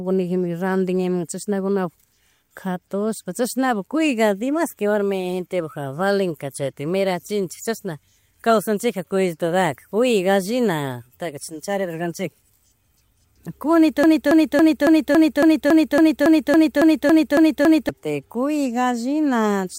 nijimi randin ima chashna gunapuk jatushpa chashnapuk, cuyka demastik warmi gente puka valenka, chaytika miranchinchik, chashna kawsanchija kuyllitudaka. Cuy, gallinataka chashna charidurkanchikka. Kunituta kutin kuy, gallina,